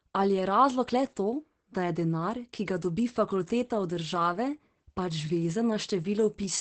Ali je razlog le to, da je denar, ki ga dobi fakulteta od države, pač vezan na število vpisnih